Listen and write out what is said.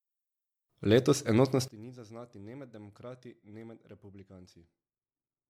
Letos enotnosti ni zaznati ne med demokrati ne med republikanci.